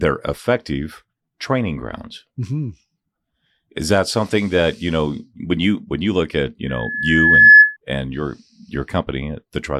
their effective training grounds. Mm-hmm. Is that something that you know when you when you look at you know you and and your your company, the trust